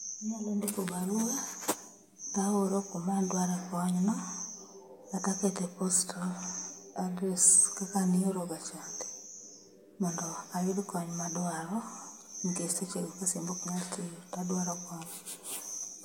Anyalo ndiko barua, taoro kumadware konyno kata akete postal address kaka nioro ga chande. Mondo ayud kony madwaro nikech sechego ka simba ok nyal tiyo tadwaro kony,